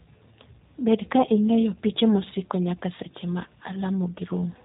Bed ka ing'iyo piche mosiko nyaka seche ma alamogi rum.